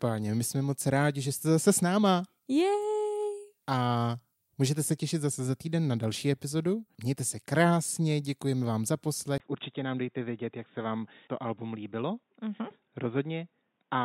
Každopádně, my jsme moc rádi, že jste zase s náma. Yay! A Můžete se těšit zase za týden na další epizodu. Mějte se krásně, děkujeme vám za poslech. Určitě nám dejte vědět, jak se vám to album líbilo. Uh-huh. Rozhodně.